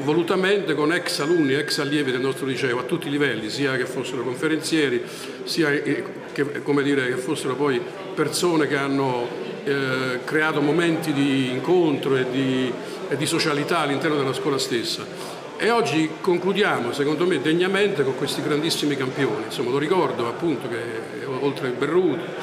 volutamente con ex alunni, ex allievi del nostro liceo a tutti i livelli, sia che fossero conferenzieri, sia che, dire, che fossero poi persone che hanno eh, creato momenti di incontro e di, e di socialità all'interno della scuola stessa. E oggi concludiamo, secondo me, degnamente con questi grandissimi campioni. Insomma, lo ricordo appunto che oltre a Berruti,